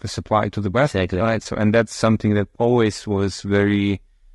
the supply to the West, exactly. right? So and that's something that always was very